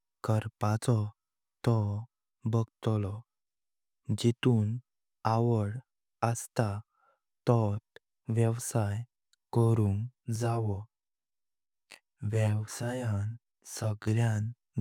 करपाचो तोह बगतालो, जितून आवड अस्तां तोंत व्यवसाय करुंग जावो। व्यवसायान सगळ्यान